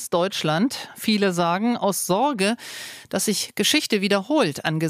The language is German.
Deutschland. Viele sagen aus Sorge, dass sich Geschichte wiederholt